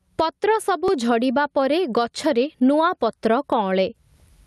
ପତ୍ରସବୁ ଝଡ଼ିବା ପରେ ଗଛରେ ନୂଆ ପତ୍ର କଅଁଳେ ।